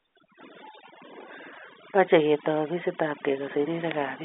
Mache ketoy ofisit ab kegase rirek ab